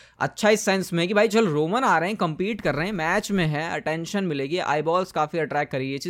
अच्छा इस सेंस में कि भाई चल रोमन आ रहे हैं कम्पीट कर रहे हैं मैच में है अटेंशन मिलेगी आई बॉल्स काफ़ी अट्रैक्ट करी ये